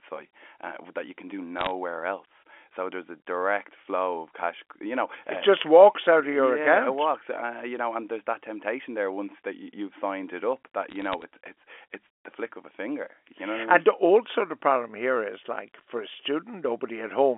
website uh, that you can do nowhere else. So there's a direct flow of cash. You know, uh, it just walks out of your yeah, account. It walks. Uh, you know, and there's that temptation there once that you, have signed it up that you know it's it's it's the flick of a finger. You know. And I mean? also the problem here is like for a student, nobody at home